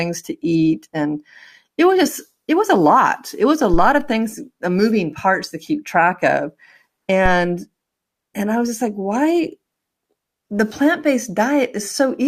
things to eat. And it was just, it was a lot. It was a lot of things, the moving parts to keep track of. And and I was just like, why the plant-based diet is so